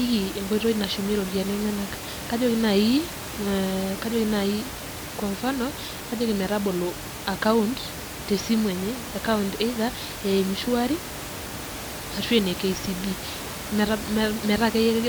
kaliki enkoitoi nashumie ropiyani enyenak. Kajoki metabolo akount tesimu enye matejo ene mshwari ashu ene kcb ashu